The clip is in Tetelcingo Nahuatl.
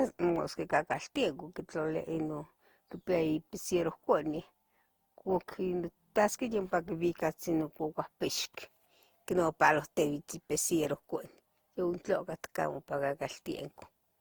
masquicacaltia coquitlali inon quipia ipiserohconeh cuacquitasqueh yompa cubicatzinon inon cocuahpixqueh icnapalohtibitz ipiserohconeh youtlacat ompa cacaltenco